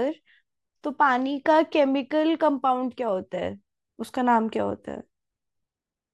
तो पानी का केमिकल कंपाउंड क्या होता है उसका नाम क्या होता है